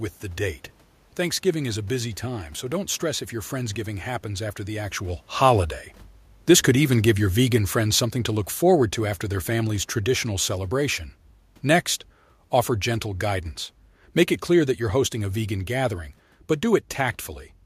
with the date. Thanksgiving is a busy time, so don't stress if your Friendsgiving happens after the actual holiday. This could even give your vegan friends something to look forward to after their family's traditional celebration. Next, offer gentle guidance. Make it clear that you're hosting a vegan gathering, but do it tactfully.